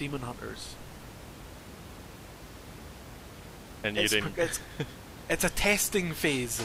Demon Hunters. And you it's, didn't. it's, it's a testing phase.